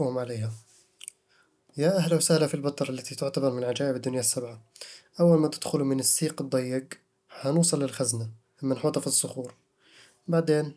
عليها؟ يا أهلا وسهلا في البتراء الي تعتبر من عجائب الدنيا السبعة أول ما تدخلوا من السيق الضيق، حنوصل لـ الخزنة، المنحوتة في الصخور بعدين،